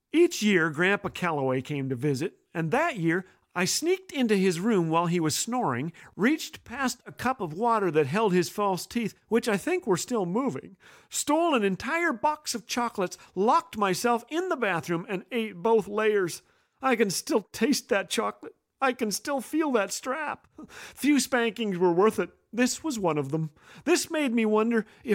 Each year, Grandpa Callaway came to visit, and that year I sneaked into his room while he was snoring, reached past a cup of water that held his false teeth, which I think were still moving, stole an entire box of chocolates, locked myself in the bathroom, and ate both layers. I can still taste that chocolate. I can still feel that strap. Few spankings were worth it. This was one of them. This made me wonder if